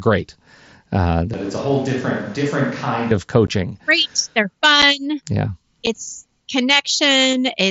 great. Uh, that it's a whole different different kind of coaching. Great, they're fun. Yeah, it's connection.